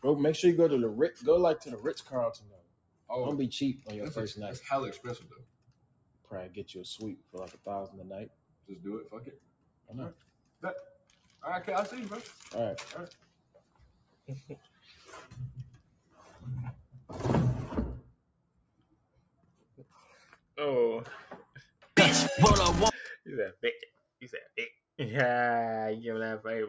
Bro, make sure you go to the Ritz. Go like to the Ritz Carlton though. Oh, don't be cheap on your first night. It's hella expensive though. Probably get you a suite for like a thousand a night. Just do it. Fuck it. I know. But. Bet. All right, okay, I'll see you, bro. All right. All right. oh. You said bitch. You said bitch. Yeah, you give that favor.